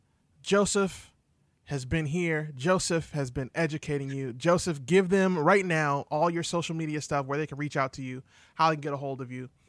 Joseph has been here. Joseph has been educating you. Joseph, give them right now all your social media stuff where they can reach out to you, how they can get a hold of you,